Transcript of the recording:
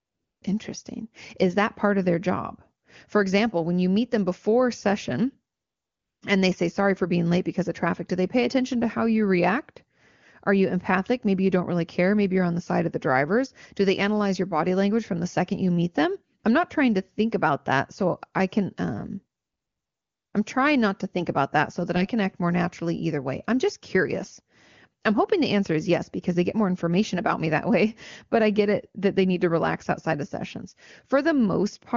Interesting. Is that part of their job? For example, when you meet them before session and they say, sorry for being late because of traffic, do they pay attention to how you react? Are you empathic? Maybe you don't really care. Maybe you're on the side of the drivers. Do they analyze your body language from the second you meet them? I'm not trying to think about that so I can, um, I'm trying not to think about that so that I can act more naturally either way. I'm just curious. I'm hoping the answer is yes because they get more information about me that way, but I get it that they need to relax outside of sessions. For the most